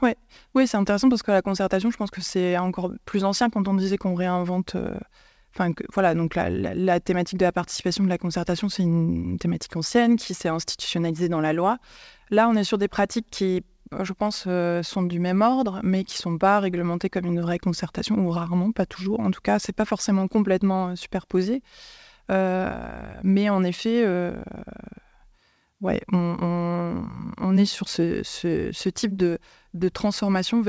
Ouais. Oui, c'est intéressant parce que la concertation, je pense que c'est encore plus ancien quand on disait qu'on réinvente voilà, donc la, thématique de la participation, de la concertation, c'est une thématique ancienne qui s'est institutionnalisée dans la loi. Là, on est sur des pratiques qui, je pense, euh, sont du même ordre, mais qui ne sont pas réglementées comme une vraie concertation, ou rarement, pas toujours. En tout cas, c'est pas forcément complètement euh, superposé. Euh, mais en effet, ouais, on, est sur ce, type de, transformation